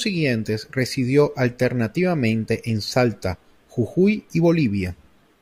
siguientes residió alternativamente en Salta, Jujuy y Bolivia.